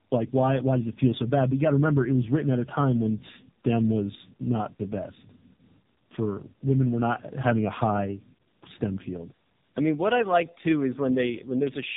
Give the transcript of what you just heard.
like why why does it feel so bad?" But you got to remember, it was written at a time when STEM was not the best for women were not having a high STEM field. I mean, what I like too is when they when there's a